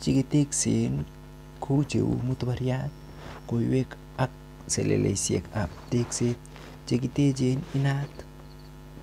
che kiteksen ko cheu matubariat, koywek ak seleleisiek ab tekset chekitechen inaat.